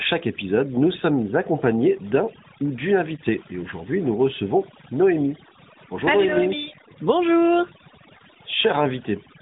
chaque épisode, nous sommes accompagnés d'un ou d'une invitée. Et aujourd'hui, nous recevons Noémie. Bonjour Salut Noémie. Bonjour. Cher invité,